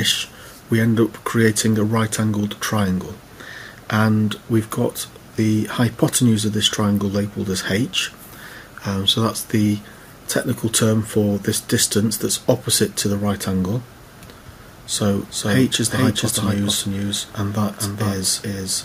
we end up creating a right-angled triangle. And we've got the hypotenuse of this triangle labelled as h. Um, so that's the technical term for this distance that's opposite to the right angle. So h is the hypotenuse and that is